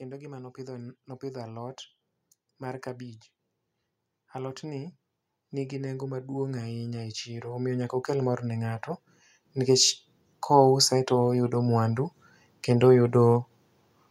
Kendo gima ne opidhoni, ne opidho alot, mar kabich. Alot ni nigi nengo maduong' ahinya e chiro, omiyo nyaka okel mor ne ngáto. Nikech ka ouse, to oyudo mwandu. Kendo oyudo